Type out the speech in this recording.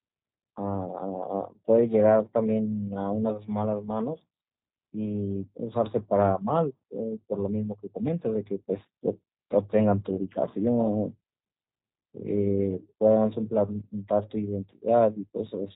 a- a- a- puede llegar también a unas malas manos y usarse para mal, o por lo mismo que comentas, de que pues te te obtengan tu ubicación, eh, puedan suplantar tu identidad y cosas